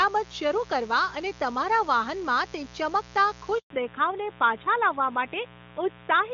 મરામત શરૂ કરવા અને તમારા વાહનમાં તે ચમકતા, ખુશ દેખાવને પાછા લાવવા માટે ઉત્સાહિત